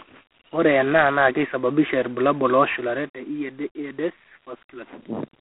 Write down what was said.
ore ena naa keisababisha irbulabol ooshulare te EDS, vasculer type.